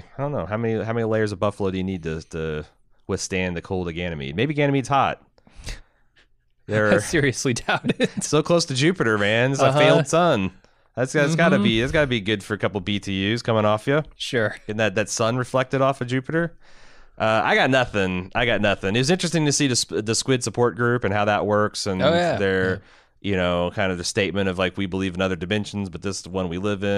I don't know how many how many layers of buffalo do you need to to withstand the cold of Ganymede? Maybe Ganymede's hot. They're I seriously doubt it. so close to Jupiter, man. It's uh-huh. a failed sun. That's that's mm-hmm. gotta be that's gotta be good for a couple BTUs coming off you. Sure. And that that sun reflected off of Jupiter. Uh, I got nothing. I got nothing. It was interesting to see the, the squid support group and how that works and oh, yeah. their. Yeah you know, kind of the statement of like we believe in other dimensions, but this is the one we live in,